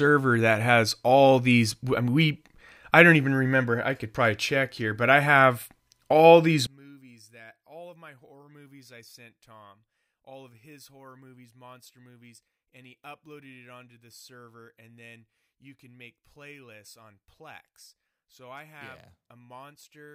server that has all these. I mean, we, I don't even remember. I could probably check here, but I have all these movies that all of my horror movies I sent Tom, all of his horror movies, monster movies, and he uploaded it onto the server and then you can make playlists on Plex. So I have yeah. a monster